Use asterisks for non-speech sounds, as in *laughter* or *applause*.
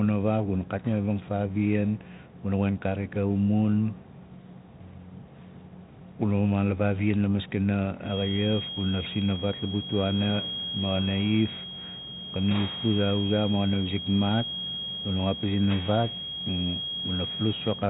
vaaf guna kaatim a vang faaviyan guna wosin kaarik a umun guna xumaal a vaaaviyan la maskana a xaiaf guna rasin a vaat la butuaana ma xana iaf kana iaf puzaa wuzaa ma xang wizik maat guna waapizin a vaat *hesitation* guna glus fakaaf